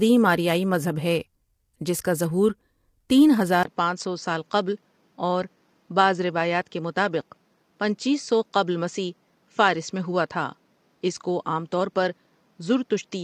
قدیم آریائی مذہب ہے، جس کا ظہورتین ہزار پانچ سو سال قبل اور بعض روایات کے مطابق پنچیس سو قبل مسیح فارس میں ہواتھا اس کو عام طور پر زرتشتیت